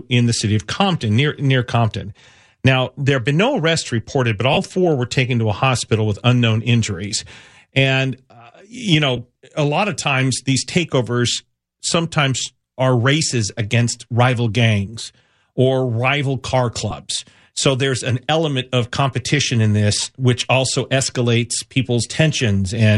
in the city of Compton, near near Compton. Now there have been no arrests reported, but all four were taken to a hospital with unknown injuries. And, uh, you know, a lot of times these takeovers sometimes are races against rival gangs or rival car clubs. So there's an element of competition in this, which also escalates people's tensions and,